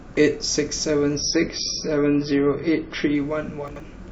eight six seven six seven zero eight three one one